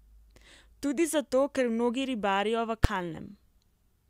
Tudi zato, ker mnogi ribarijo v kalnem.